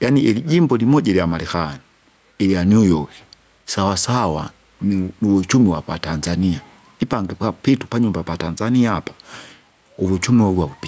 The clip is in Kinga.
yaani ilijimbo limoja ilyamarekani, ilya Niuyoki sawa sawa nu- nuvuchumi uwapatanzania, ipange pa- pitu panyumba patanzania apa, uvuchumi uvo